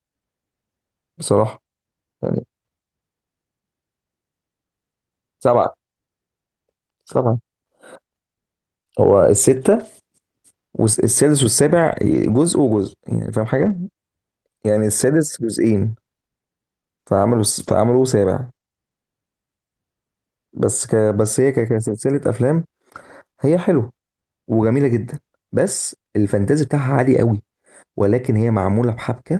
بصراحة يعني سبعة سبعة هو الستة والسادس والسابع جزء وجزء يعني فاهم حاجة؟ يعني السادس جزئين فعملوا فعملوا سابع بس ك... بس هي ك... كسلسلة أفلام هي حلوة وجميلة جدا بس الفانتازي بتاعها عالي قوي ولكن هي معمولة بحبكة